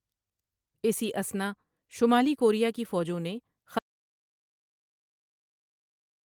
اِسی اثناء شمالی کوریا کی فوجوں نے خطِ